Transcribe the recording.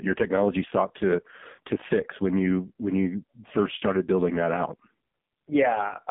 your technology sought to to fix when you when you first started building that out? Yeah.